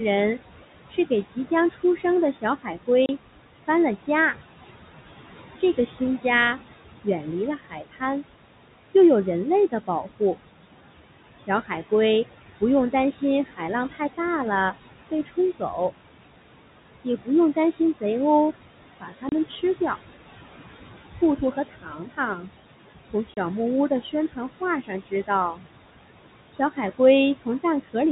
人是给即将出生的小海龟搬了家。这个新家远离了海滩，又有人类的保护，小海龟不用担心海浪太大了被冲走，也不用担心贼鸥把它们吃掉。兔兔和糖糖从小木屋的宣传画上知道。小海龟从蛋壳里